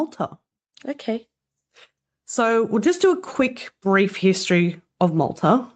Malta. Okay. So we'll just do a quick, brief history of Malta,